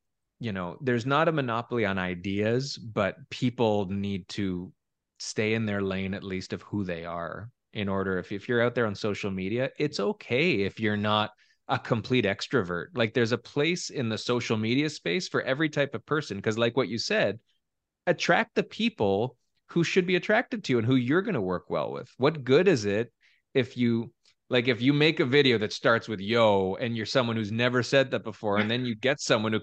you know there's not a monopoly on ideas but people need to stay in their lane at least of who they are in order if, if you're out there on social media it's okay if you're not a complete extrovert. Like there's a place in the social media space for every type of person. Cause like what you said, attract the people who should be attracted to you and who you're going to work well with. What good is it if you like if you make a video that starts with yo and you're someone who's never said that before and then you get someone who